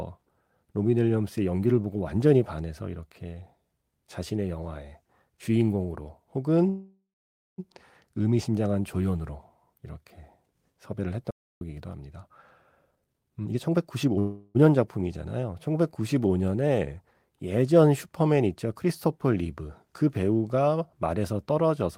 로빈 윌리엄스의 연기를 보고 완전히 반해서 이렇게 자신의 영화의 주인공으로 혹은 의미심장한 조연으로 이렇게 섭외를 했던 감독이기도 합니다. 음, 이게 1995년 작품이잖아요. 1995년에 예전 슈퍼맨 있죠. 크리스토퍼 리브. 그 배우가 말에서 떨어져서